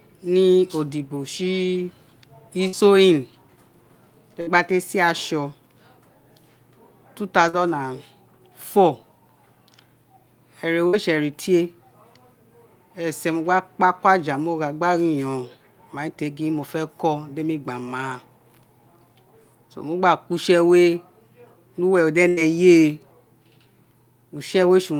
ni dibo si so hill ri a gba te se aso 2004 ere we ee se ere tie esan mo gba kpa kuri aja mi mogha gba to igonghan mala te ri mo fe ko i de mi gba maa so mo gba ko usewe ni uwe we di ene ye use we ese urun